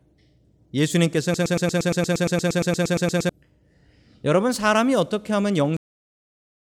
예수님께서는 여러분 사람이 어떻게 하면 영생을 있을까요?